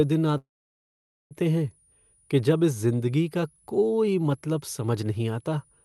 दिन आते हैं कि जब इस जिंदगी का कोई मतलब समझ नहीं आता,